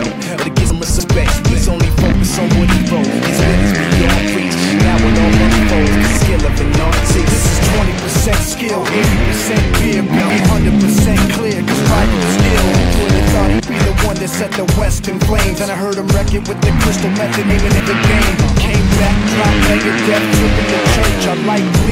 help, but to get some respect. He's set the West in flames. And I heard him wreck it with the crystal method, name of the game. Came back, dropped, mega death, tripping the church. I like